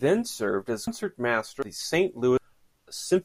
then served as concertmaster the Saint Louis Symphony